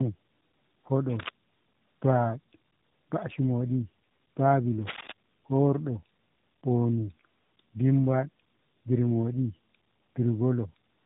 hoɗo, bad, baashi moɗi, babilo, horɗo, ɓonum, bimbad, dir moɗi, dir bolo,